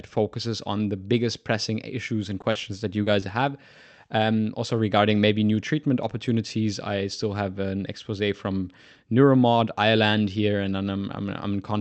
focuses on the biggest pressing issues and questions that you guys have. Um, also regarding maybe new treatment opportunities, I still have an expose from Neuromod Ireland here, and I'm, I'm, I'm in